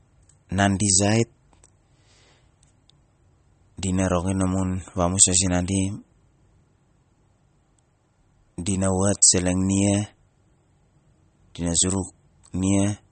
nandi zait di na roxin amun vamusas sinandi di na wat seleng nia di na zuruk nia